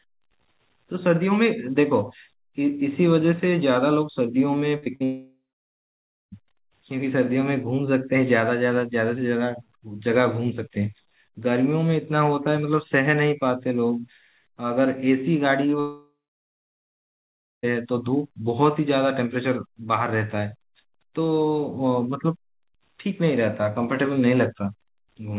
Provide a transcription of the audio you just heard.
तो सर्दियों में देखो इ, इसी वजह से ज्यादा लोग सर्दियों में पिकनिक क्योंकि सर्दियों में घूम सकते हैं ज्यादा ज्यादा ज्यादा से ज्यादा जगह घूम सकते हैं गर्मियों में इतना होता है मतलब सह नहीं पाते लोग अगर एसी गाड़ी हैं तो धूप बहुत ही ज्यादा टेम्परेचर बाहर रहता है तो अ, मतलब ठीक नहीं रहता कंफर्टेबल नहीं लगता